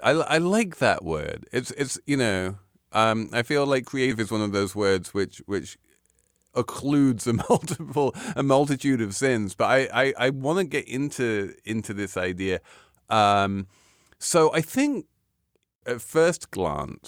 I, I like that word. It's it's you know um, I feel like creative is one of those words which which occludes a multiple a multitude of sins. But I I, I want to get into into this idea. Um, so I think at first glance,